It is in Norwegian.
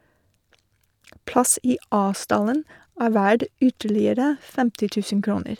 Plass i A-stallen er verd ytterligere 50 000 kroner.